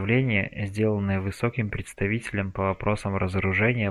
заявление, сделанное Высоким представителем по вопросам разоружения